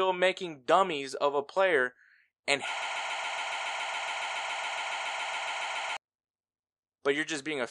making dummies of a player and hanging but you're just being a